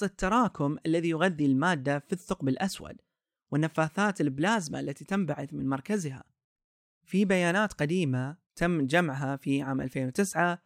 التراكم الذي يغذي المادة في الثقب الأسود ونفاثات البلازما التي تنبعث من مركزها في بيانات قديمة تم جمعها في عام 2009